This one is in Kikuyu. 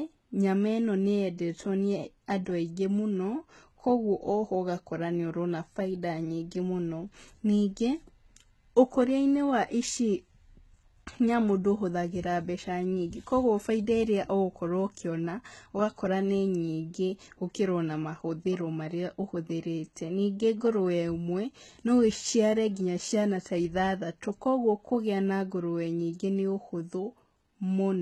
nyama ĩno nĩ yendetwo nĩ andũ aingĩ mũno, kwoguo o ho ũgakora nĩ ũrona baita nyingĩ mũno. Ningĩ ũkũria wa ici nyamũ ndũhũthĩraga mbeca nyingĩ kwoguo baita ĩrĩa ũgũkorwo ũkiona ũgakora nĩ nyingĩ gũkĩra ona mahũthĩro marĩa ũhũthĩrĩte. Ningĩ ngũrũe ĩmwe no ĩciare nginya ciana ithathatũ, kwoguo kũgĩa na ngũrũe nyingĩ nĩ ũhũthũ mũno.